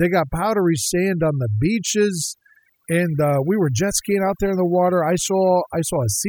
they got powdery sand on the beaches and uh, we were jet skiing out there in the water i saw i saw a sea